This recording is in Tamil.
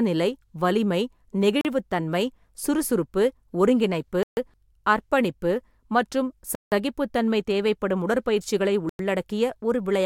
சமநிலை, வலிமை, நெகிழ்வுத்தன்மை, சுறுசுறுப்பு, ஒருங்கிணைப்பு, அர்ப்பணிப்பு மற்றும் சகிப்புத்தன்மை தேவைப்படும் உடற்பயிற்சிகளை உள்ளடக்கிய ஒரு